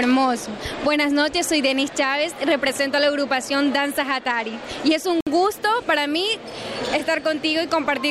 hermoso. Buenas noches, soy Denis Chávez, represento a la agrupación Danza Atari y es un gusto para mí estar contigo y compartir